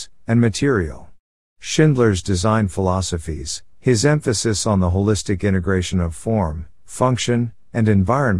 and material. Schindler's design philosophies, his emphasis on the holistic integration of form, function, and environment,